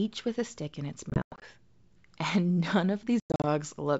each with a stick in its mouth. And none of these dogs look